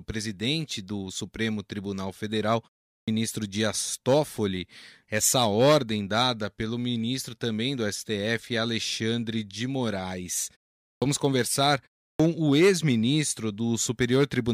presidente do Supremo Tribunal Federal, ministro Dias Toffoli, essa ordem dada pelo ministro também do STF, Alexandre de Moraes. Vamos conversar com o ex-ministro do Superior Tribunal